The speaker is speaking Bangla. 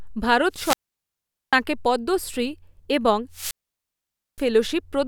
ভারত তাঁকে পদ্মশ্রী এবং ফেলোশিপ প্রদান